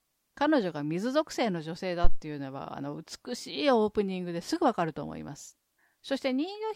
彼女が水属性の女性だっていうのは、あの、美しいオープニングですぐわかると思います。そして人魚